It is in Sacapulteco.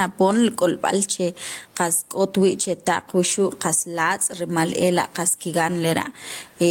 poon jun k'olb'al che qas k'ot wii' chetaq wuxu' qas latz' rimal ela' qas kigan lera'